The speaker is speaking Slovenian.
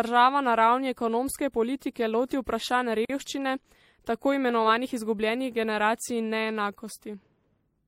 država na ravni ekonomske politike loti vprašanj revščine, tako imenovanih izgubljenih generacij in neenakosti?